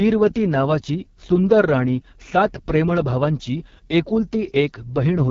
वीरवती नावाची सुंदर राणी सात प्रेमळ भावांची एकुलती एक बहीण